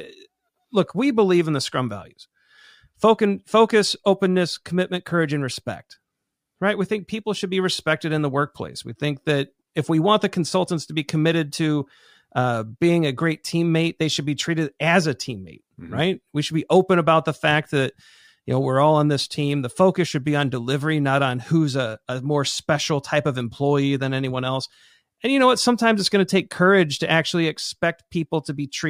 look, we believe in the scrum values focus, openness, commitment, courage, and respect. Right? We think people should be respected in the workplace. We think that if we want the consultants to be committed to uh, being a great teammate, they should be treated as a teammate. Mm-hmm. Right? We should be open about the fact that you know we're all on this team. The focus should be on delivery, not on who's a, a more special type of employee than anyone else. And you know what? Sometimes it's going to take courage to actually expect people to be treated